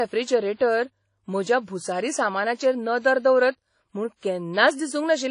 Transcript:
refrigerator म्हज्या भुसारी सामानाचेर नदर दवरत म्हूण केन्नाच दिसूंक नाशिल्लें